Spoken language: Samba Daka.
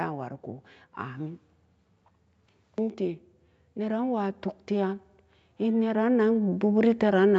da'an wariko amin, e te neran wa tok e neran nan bogritera teeran na nan